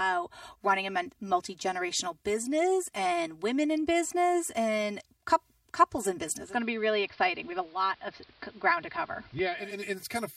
about running a multi generational business and women in business and couples in business. It's going to be really exciting. We have a lot of ground to cover. Yeah, and, and it's kind of